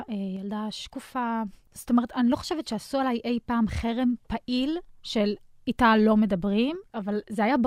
אה, ילדה שקופה. זאת אומרת, אני לא חושבת שעשו עליי אי פעם חרם פעיל של איתה לא מדברים, אבל זה היה